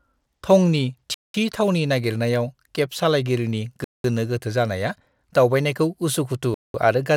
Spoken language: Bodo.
थंनि थि थावनि नागिरनायाव केब सालायगिरिनि गोनो-गोथो जानाया दावबायनायखौ उसुखुथु आरो